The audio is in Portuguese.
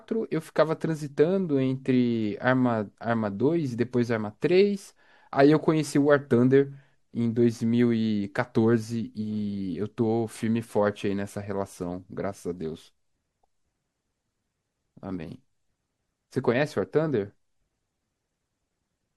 eu ficava transitando entre Arma, Arma 2 e depois Arma três Aí eu conheci o War Thunder em 2014 e quatorze e eu tô firme e forte aí nessa relação, graças a Deus. Amém. Você conhece War Thunder?